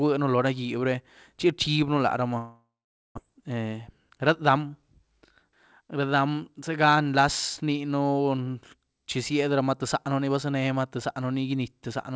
rgwueën lo ra gyieb re, chi rchibyënu laramaa ra dam-ra dam ziëga nlaz rniën chi ziedramaa tïé zaën bazanemaa, tïé zaën ni gyínity, tïé zaën